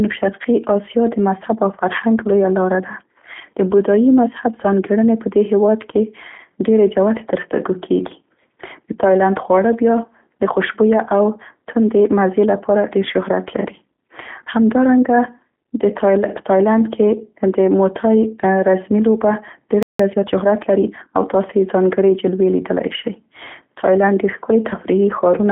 جنوب شرقي اسیا د مذهب او فرهنګ لویه لاره ده. د بودایي مذهب ځانګیړنې په دې هیواد کې ډیرې جوتې تر سترګو کیږي. د تایلند خواړه بیا د خوشبویه او تندې مزې لپاره ډیر شهرت لري. همدارنګه په تایلند کې د موتای رزمي لوبه ډیره زیات شهرت لري او تاسو یې ځانګړې جلوې لیدلی شی. تایلند ډير ښکلي تفریحي ښارونه